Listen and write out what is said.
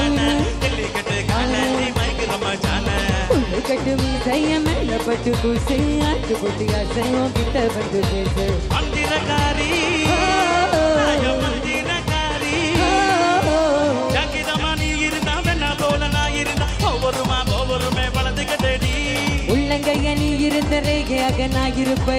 கட்டும் செய்ய மேல பட்டு தூசி ஆட்டு பொட்டி அசைவோம் கிட்ட பட்டு பேசு மந்திரகாரி